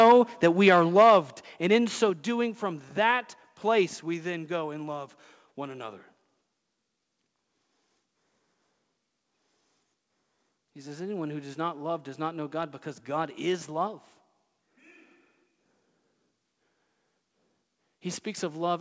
know that we are loved. And in so doing, from that place, we then go and love one another. He says, Anyone who does not love does not know God because God is love. He speaks of love